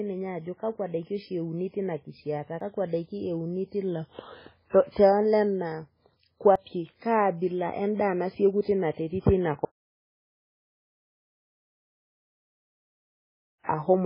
kakuadaiki oshi euni kaa bila edaa nasioku tina kop naa